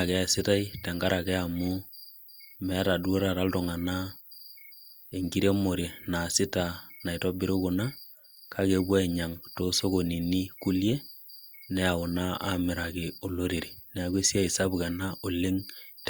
keesiatae amu meeta iltunganak enkiremore naitodolu kuna. kake epuo ainyiang. too sokonini kulie neyau naamiraki ilorere .neeku esiai sapuk ena oleng